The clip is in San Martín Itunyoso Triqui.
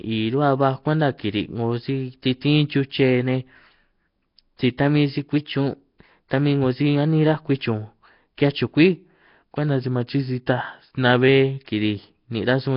'i ruhua ba kwenta kiri' 'ngo sa titín chuche nej, si ta huin si kwin chun' ta min 'ngo si anin ruhuaj kwi chunj ki'hiaj chukwi kwenta si man chii si taj na'hue kiri'ij nin' rasun